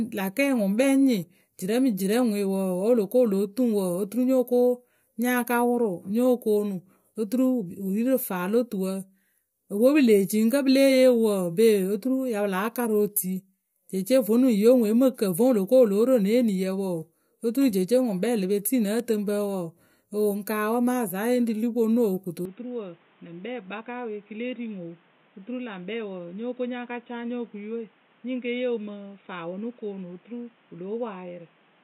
lä kɛɛ ŋwǝ kpɛ ŋ nyɩŋ jirɛ mǝ jirɛ wǝ lo ko wǝ lóo tuu ŋwǝ wǝǝ, oturu nyo ko nya ka wʊrʊ nyo koonu oturu wǝ ri rǝ faa lo tuwǝ. Opǝwe pǝ lee ci ŋ kǝ́ pǝ lée yee wǝǝ, ŋpe oturu pǝ ya láa karɨ otui, jeece vonu ye ŋwe ŋ mɨ kǝ vǝ́ wǝ lo ko wǝ lóo ro ne eniyǝ wǝǝ, oturu jeece ŋwǝ ŋkpɛ le pe tii nǝ ǝtɨŋpǝ wɔɔ oo ŋ kaawǝ mǝ azaŋye ŋ́ rili ponu o kɨto oturu nɨ ŋkpɛ kpaka kɨ le ri ŋwǝ o oturu lä ŋkpɛ wǝǝ, nyo ko nya ka caa nyo ku yǝwe nyǝŋ ke yee wǝ mǝ faawǝ nɨ koonu ŋwǝ oturu wǝ lóo poŋ ayɩrɩ.